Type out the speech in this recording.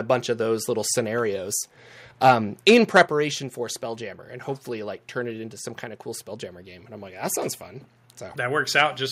a bunch of those little scenarios um, in preparation for Spelljammer, and hopefully like turn it into some kind of cool Spelljammer game. And I'm like, that sounds fun. So that works out just